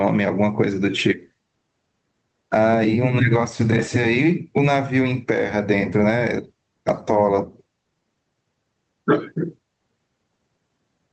nome, alguma coisa do tipo. Aí um negócio desse aí, o navio emperra dentro, né? Atola.